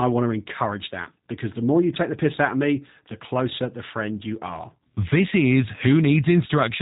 I want to encourage that because the more you take the piss out of me, the closer the friend you are. This is Who Needs Instructions,